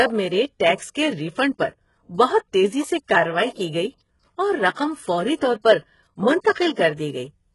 جب میرے ٹیکس کے ری فنڈ پر بہت تیزی سے کارروائی کی گئی اور رقم فوری طور پر منتقل کر دی گئی